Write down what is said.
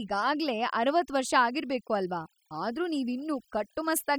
ಈಗಾಗ್ಲೇ ಅರವತ್ತು ವರ್ಷ ಆಗಿರ್ಬೇಕು ಅಲ್ವಾ, ಆದ್ರೂ ನೀವಿನ್ನೂ ಕಟ್ಟುಮಸ್ತಾಗಿ